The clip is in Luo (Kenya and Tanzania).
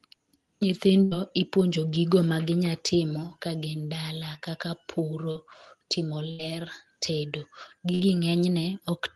nyithindo ipuonjo gigo maginyatimo kagin dala kaka puro, timo ler, tedo, gigi ng'enyne oktim